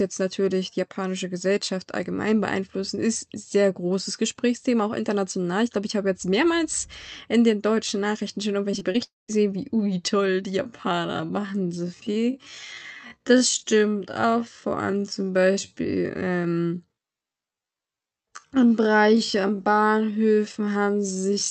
jetzt natürlich die japanische Gesellschaft allgemein beeinflussen, ist sehr großes Gesprächsthema, auch international. Ich glaube, ich habe jetzt mehrmals in den deutschen Nachrichten schon irgendwelche Berichte gesehen, wie, ui, toll, die Japaner machen so viel. Das stimmt auch, vor allem zum Beispiel, ähm, im Bereich an Bahnhöfen haben sie sich